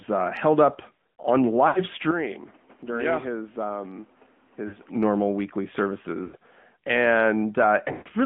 uh, held up on live stream during yeah. his um, his normal weekly services, and uh, and it's